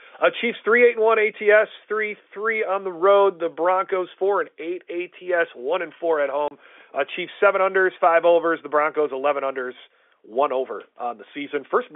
Uh, Chiefs 3 8 and 1 ATS, 3 3 on the road. The Broncos 4 and 8 ATS, 1 and 4 at home. Uh, Chiefs 7 unders, 5 overs. The Broncos 11 unders one over on the season. First